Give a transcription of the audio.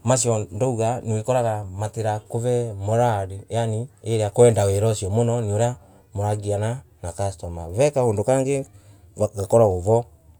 mau ndauga noekoraga matira kohe moresi yaani kwenda wira osio muno uria muragiana na customer, ve kaondo kangay gakoragwa vo